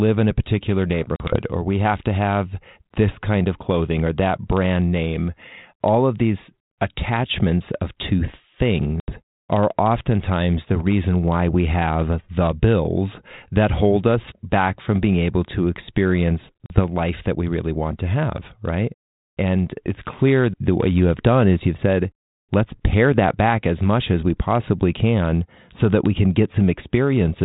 live in a particular neighborhood, or we have to have this kind of clothing or that brand name. All of these attachments of two things are oftentimes the reason why we have the bills that hold us back from being able to experience the life that we really want to have, right? And it's clear that what you have done is you've said, let's pare that back as much as we possibly can so that we can get some experiences